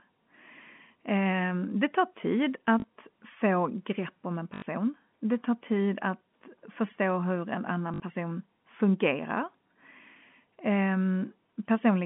Ehm, det tar tid att få grepp om en person. Det tar tid att förstå hur en annan person fungerar. Ehm, personligen,